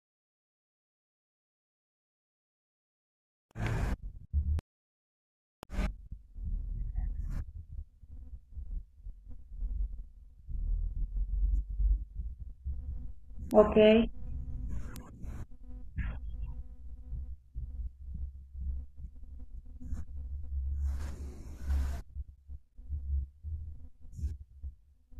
Ok.